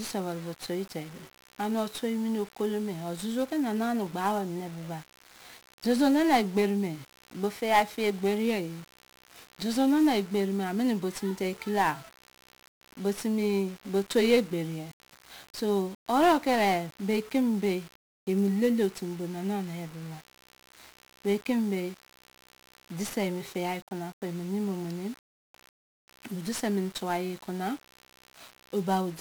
disi tei-de eni tu mene tcolo mo emene lele na wae mi gba zuzu nana egberi me fia fia egberi fe, zuzu nana egberi me wene timi bo tcile eh bo tini bo tei yo egberi alkeme metceme beh lolo timi nana deh me tceme beh di si mi edisi mi tua mene dou-na, o-ba